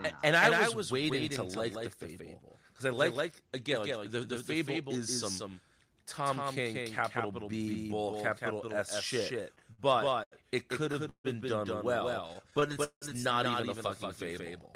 and, not. And I was waiting to like the Fable because I like again like the the Fable is some Tom King capital B bull capital S shit, but it could have been done well, but it's not even a fucking fable.